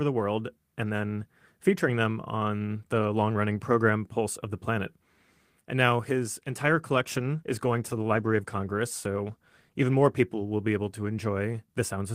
the world and then featuring them on the long running program Pulse of the Planet. And now his entire collection is going to the Library of Congress, so even more people will be able to enjoy the sounds of